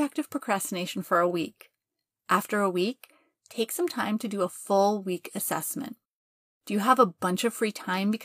productive procrastination for a week. After a week, take some time to do a full week assessment. Do you have a bunch of free time